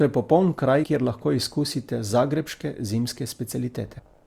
To je popoln kraj, kjer lahko izkusite zagrebške zimske specialitete.